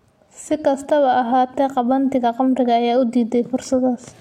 Si kastaba ha ahaatee, qabatinka khamriga ayaa u diiday fursadaas.